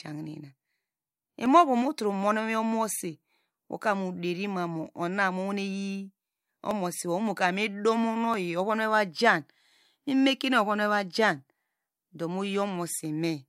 jahine imuvo mutromon mi iwin omomosi nu woka mu deri mamu unu muweye omosi wo mamidomu nuoyl one meme ovon me vajah do mo yl omosime